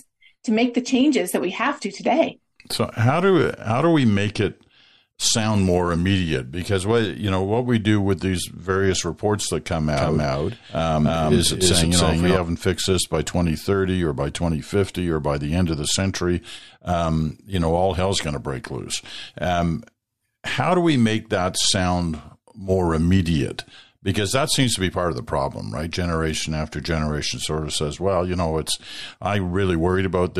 to make the changes that we have to today. So how do how do we make it sound more immediate because what you know what we do with these various reports that come out um, is it saying you know if we haven't fixed this by 2030 or by 2050 or by the end of the century um, you know all hell's going to break loose um, how do we make that sound more immediate because that seems to be part of the problem, right? Generation after generation sort of says, well, you know, it's, I really worried about